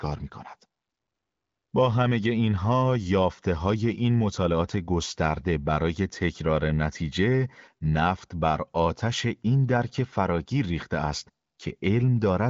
می کند. با همه اینها یافته های این مطالعات گسترده برای تکرار نتیجه نفت بر آتش این درک فراگیر ریخته است که علم دارد